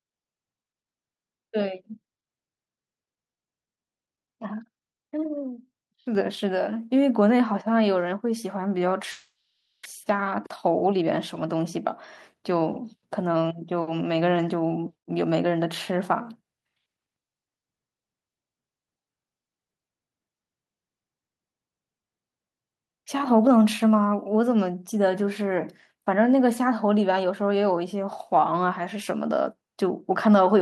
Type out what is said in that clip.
对。嗯，是的，是的，因为国内好像有人会喜欢比较吃虾头里边什么东西吧，就可能就每个人就有每个人的吃法。虾头不能吃吗？我怎么记得就是，反正那个虾头里边有时候也有一些黄啊还是什么的，就我看到会